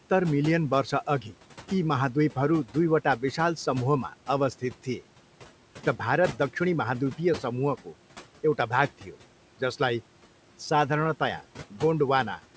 million वर्षअघि, यी महाद्वीपहरू दुईवटा विशाल समूहमा अवस्थित थिए र भारत दक्षिणी महाद्विपीय समूहको एउटा भाग थियो जसलाई साधारणतया गोन्डवाना